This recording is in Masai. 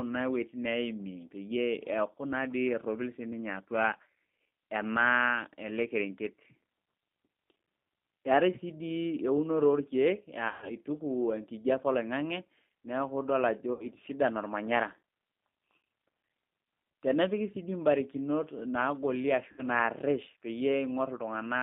kuna wuejitin naiding peropilu atua enaa elekerenket eetae si eunoto orkiek ituku enkijape oloingangi neaku idol ajo itisidana ormanyara tenepiki si mbarikinok narish